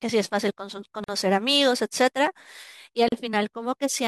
que sí es fácil con- conocer amigos, etcétera, y al final como que se